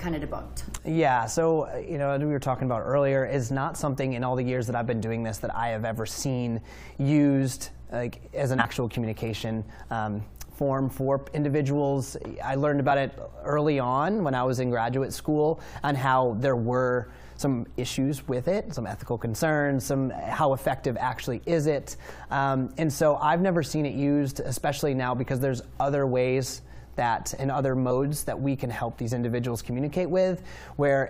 kind of debunked? Yeah, so uh, you know, we were talking about earlier, is not something in all the years that I've been doing this that I have ever seen used like as an actual communication um, form for individuals. I learned about it early on when I was in graduate school on how there were some issues with it, some ethical concerns, some how effective actually is it. Um, and so I've never seen it used, especially now because there's other ways that and other modes that we can help these individuals communicate with where